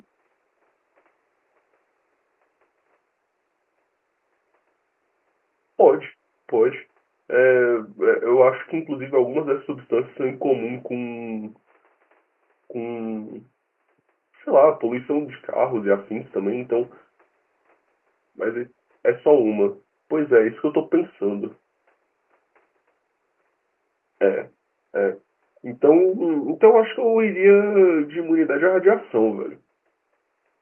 pode, pode. É, é, eu acho que, inclusive, algumas dessas substâncias são em comum com, com, sei lá, poluição de carros e afins também, então. Mas é é só uma. Pois é, isso que eu tô pensando. É. Então, então eu acho que eu iria de imunidade à radiação, velho.